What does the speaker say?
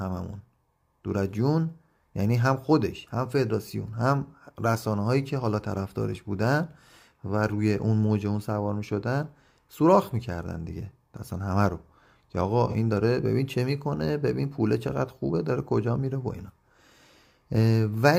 هممون دور جون یعنی هم خودش هم فدراسیون هم رسانه هایی که حالا طرفدارش بودن و روی اون موج اون سوار میشدن سوراخ میکردن دیگه اصلا همه رو که آقا این داره ببین چه میکنه ببین پوله چقدر خوبه داره کجا میره و اینا